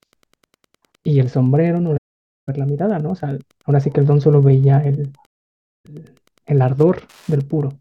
Y el sombrero no le ver la mirada, ¿no? O sea, ahora sí que el don solo veía el, el, el ardor del puro.